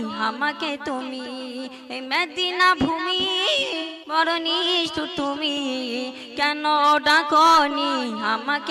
আমাকে তুমি এই মেদিনা ভূমি বড় নিষ্ঠুর তুমি কেন ডাকনি আমাকে